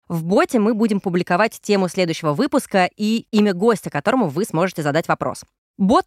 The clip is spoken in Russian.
В боте мы будем публиковать тему следующего выпуска и имя гостя, которому вы сможете задать вопрос. Бот